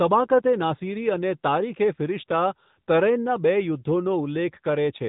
તબાકત એ નાસિરી અને તારીખ એ ફિરિશ્તા તરૈનના બે યુદ્ધોનો ઉલ્લેખ કરે છે.